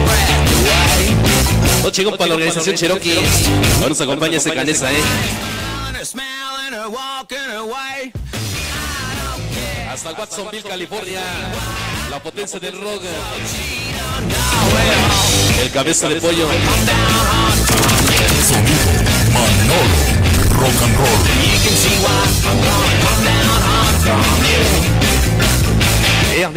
No chingón para la organización Cherokee. No nos acompaña ese Canesa, eh. Hasta Watsonville, California. La potencia del rock. El cabeza de pollo. Manolo rock and roll. you can see why I'm gonna come down hard from you. you can see why Yeah,